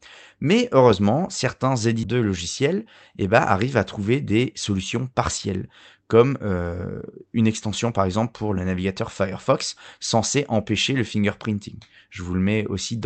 Mais heureusement, certains éditeurs de logiciels eh ben, arrivent à trouver des solutions partielles, comme euh, une extension par exemple pour le navigateur Firefox censé empêcher le fingerprinting. Je vous le mets aussi dans